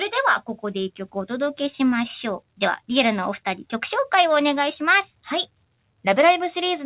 れではここで一曲お届けしましょうではリエルのお二人曲紹介をお願いしますはいラブライブシリーズ